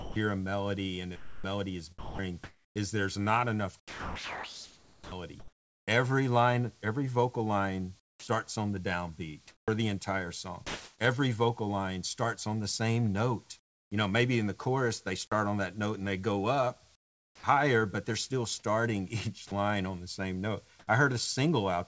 hear a melody and the melody is boring is there's not enough contrast in the melody. Every line, every vocal line starts on the downbeat for the entire song. Every vocal line starts on the same note. You know, maybe in the chorus they start on that note and they go up higher, but they're still starting each line on the same note. I heard a single out